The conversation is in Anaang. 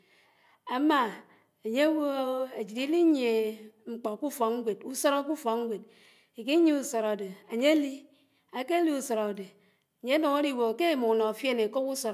ámá ányéwòòòò ájid ílí yíé mkpó k’ùfónkngwéd ùsóró k’ufókngwéd, ikiyie ùsóró dé ányé lí akéeli ùsóródé, áyénũn álíorò kémò ùnóffén ákùk ùsóró,